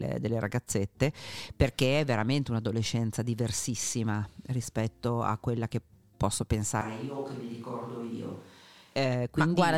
delle ragazzette, perché è veramente un'adolescenza diversissima rispetto a quella che posso pensare io o che mi ricordo io. Eh, quindi... Ma guarda,